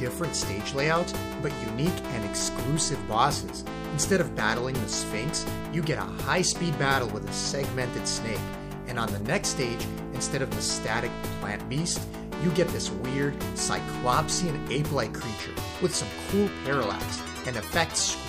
different stage layouts, but unique and exclusive bosses. Instead of battling the Sphinx, you get a high-speed battle with a segmented snake. And on the next stage, instead of the static plant beast, you get this weird, cyclopsian ape-like creature with some cool parallax and effects